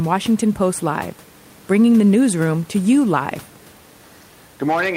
Washington Post Live, bringing the newsroom to you live. Good morning